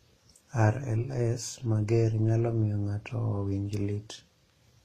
RLS mager nyalo miyo ng�ato owinjo lit.